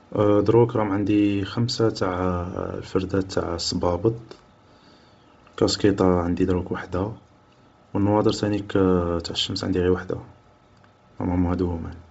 دروك راهم عندي خمسا تاع فردات تاع صبابط ، كاسكيطة عندي دروك وحدا و نواضر تانيك تاع الشمس عندي غي وحدا، نورمالمون هادو هومان